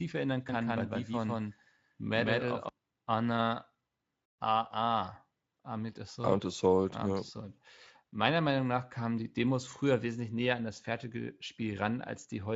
erinnern kann, war die von Medal of Honor AA. Armed Assault. Armed Assault, Armed ja. Assault. Meiner Meinung nach kamen die Demos früher wesentlich näher an das fertige Spiel ran als die